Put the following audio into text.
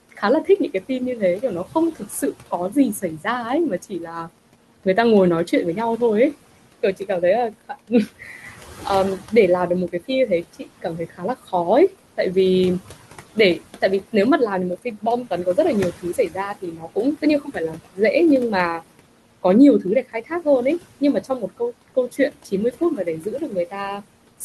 khá là thích những cái phim như thế, kiểu nó không thực sự có gì xảy ra ấy, mà chỉ là người ta ngồi nói chuyện với nhau thôi ấy. Kiểu chị cảm thấy là khá... Ờm, để làm được một cái phim như thế chị cảm thấy khá là khó ấy. Tại vì để tại vì nếu mà làm được một phim bom tấn có rất là nhiều thứ xảy ra thì nó cũng tất nhiên không phải là dễ nhưng mà có nhiều thứ để khai thác hơn ấy nhưng mà trong một câu câu chuyện 90 phút mà để giữ được người ta